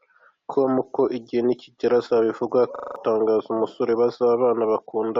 com ko igihe nikigera azabivugaho akanatangaza umusore bazaba bakundana.